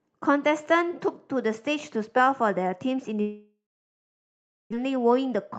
contestant took to the stage to spell for their teams instantly wowing the